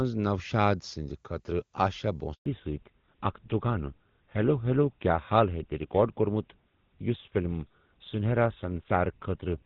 منٛز نوشاد سٕنٛدِ خٲطرٕ آشا بھوسلے سۭتۍ اکھ دُ گانہٕ 'ہٮ۪لو ہٮ۪لو کیٛا ہال ہے' تہِ رِکارڈ کوٚرمُت یُس فِلِم سُنیٚہرا سنٛسار خٲطرٕ